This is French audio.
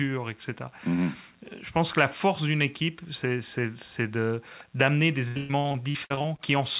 etc. Mhm. Euh, je pense que la force d'une équipe, c'est d'amener des éléments différents qui